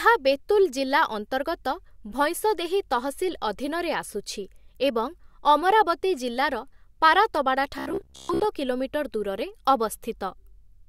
ଏହା ବେତୁଲ ଜିଲ୍ଲା ଅନ୍ତର୍ଗତ ଭୈଁସଦେହି ତହସିଲ ଅଧିନରେ ଆସୁଛି ଏବଂ ଅମରାବତୀ ଜିଲ୍ଲାର ପାରାତବାଡ଼ା ଠାରୁ ଚଉଦ କିଲୋମିଟର ଦୂରରେ ଅବସ୍ଥିତ ।